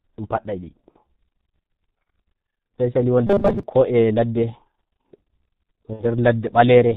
ndun faddai ndi wondhi dabbaji ko e ladde nder lladde mbalere